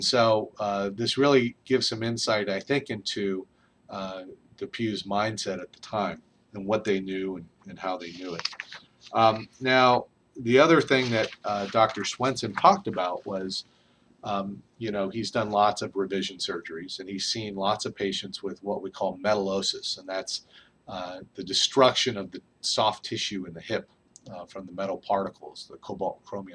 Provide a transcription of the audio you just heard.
so uh, this really gives some insight, I think, into uh, DePuy's mindset at the time and what they knew and, and how they knew it. Um, now, the other thing that uh, Dr. Swenson talked about was, um, you know, he's done lots of revision surgeries and he's seen lots of patients with what we call metallosis, and that's uh, the destruction of the soft tissue in the hip uh, from the metal particles, the cobalt chromium